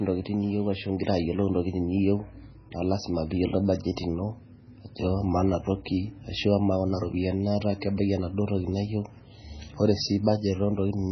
intokitin niyieu ashuu ingira ayiolou intokitin niyieu naa lazima naa lazima peeyiolou budget ino ajo amaa enatoki ashuu amaa kuna ropiyiani naata kebaiki enaduo toki nayieu ore sii budget oontokitin